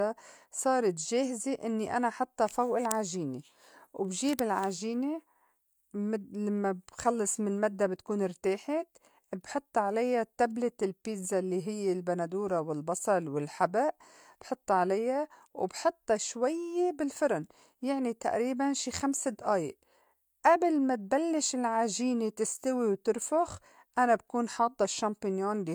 صارت جاهزة إنّي أنا حطّا فوء العجينة، وبجيب العجينة مدّا لمّا بخلّص من مدّا بتكون ارتاحت بحط عليا التّبلِت البيتزا الّي هيّ البندورة، والبصل، والحبئ، بحط عليّا وبحطّا شويّة بالفِرِن يعني تئريباً شي خمس دئايئ أبل ما تبلّش العجينة تستوي وتنفُخ أنا بكون حاطّة champignon الّي